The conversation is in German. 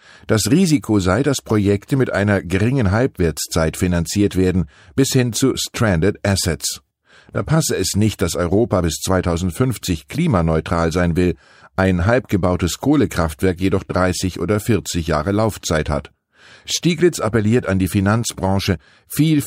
Das Risiko sei, dass Projekte mit einer geringen Halbwertszeit finanziert werden, bis hin zu Stranded Assets. Da passe es nicht, dass Europa bis 2050 klimaneutral sein will, ein halbgebautes Kohlekraftwerk jedoch 30 oder 40 Jahre Laufzeit hat. Stieglitz appelliert an die Finanzbranche, viel,